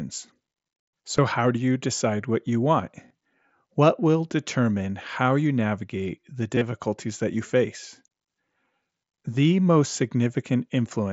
So, how do you decide what you want? What will determine how you navigate the difficulties that you face? The most significant influence